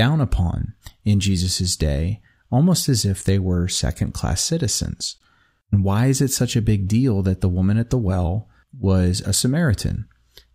down upon in Jesus' day, almost as if they were second class citizens? And why is it such a big deal that the woman at the well was a Samaritan?